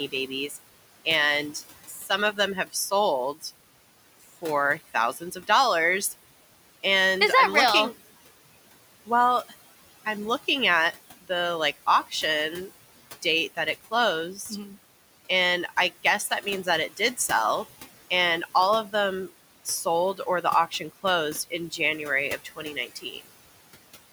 babies and some of them have sold for thousands of dollars and Is that I'm real? looking well, I'm looking at the like auction date that it closed. Mm-hmm. And I guess that means that it did sell. And all of them sold or the auction closed in January of 2019.